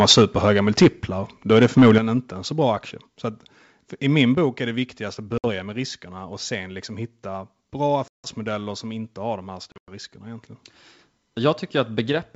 har superhöga multiplar. Då är det förmodligen inte en så bra aktie. Så att, I min bok är det viktigast att börja med riskerna och sen liksom hitta bra affärsmodeller som inte har de här stora riskerna egentligen. Jag tycker att begreppet